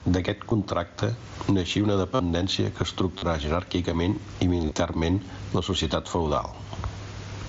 D'aquest contracte, naixia una dependència que estructurà jeràrquicament i militarment la societat feudal.